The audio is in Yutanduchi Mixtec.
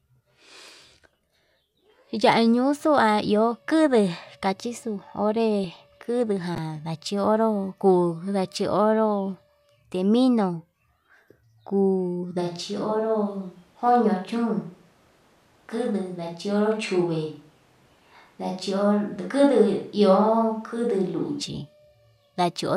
Yañuxua yaño kuduu kachixon onré kuduján chionro kuu ndachionro, eminu kuu ndachionro joño chún kundu ndachioro chuva ndachio kuduu iho kuduu luchi, ndachiotunró